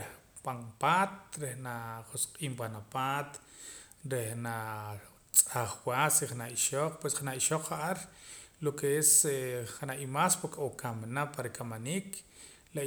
pan paat reh naa najosq'iim pan apaat reh naa natz'aj wa si janaj ixoq pues janaj ixoq ja'ar lo ke es janaj imaas porque n'oo kamana pan rikamaniik la